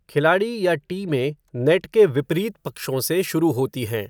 खिलाड़ी या टीमें नेट के विपरीत पक्षों से शुरू होती हैं।